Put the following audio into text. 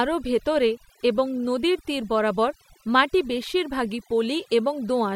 আরও ভেতরে এবং নদীর তীর বরাবর, মাটি বেশিরভাগই পলি এবং দোআঁশ।